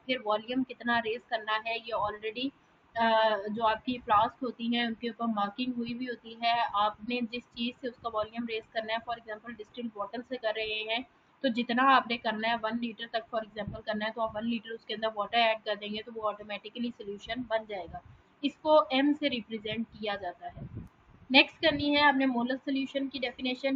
फिर वॉल्यूम कितना रेज करना है ये ऑलरेडी जो आपकी फ्लास्क होती हैं उनके ऊपर मार्किंग हुई हुई होती है आपने जिस चीज़ से उसका वॉल्यूम रेस करना है फॉर एग्जांपल डिस्टिल बॉटल से कर रहे हैं तो जितना आपने करना है वन लीटर तक फॉर एग्जांपल करना है तो आप वन लीटर उसके अंदर वाटर ऐड कर देंगे तो वो ऑटोमेटिकली सोल्यूशन बन जाएगा इसको एम से रिप्रेजेंट किया जाता है नेक्स्ट करनी है आपने मोलर सोल्यूशन की डेफिनेशन